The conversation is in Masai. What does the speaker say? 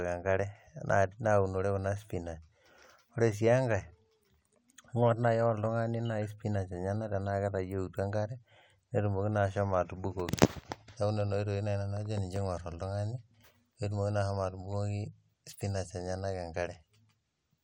enkare naunore kuna spinach. Ore sii enkae ing`orr naaji ake oltung`ani naaji spinach enyena enaa ketayieuta enkare netumoki taa ashomo atubukoki. Niaku nena oitoyi naaji eing`orr oltung`ani pee etumoki naa ashomo atubukoki spinach enyenk enkare.